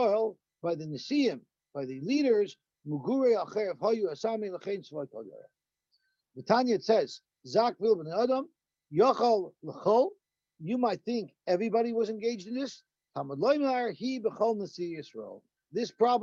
Yisrael by the Nasiim, by the leaders, Mugure Acher Hoyu Asami Lachain Svat The Tanya says, Zak Vil Ben Adam, Yochal Lechol. You might think everybody was engaged in this. Tamad He bechol Nasir Yisrael. This problem